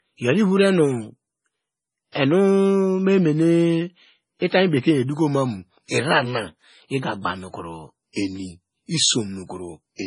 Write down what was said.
iyonei isom nukro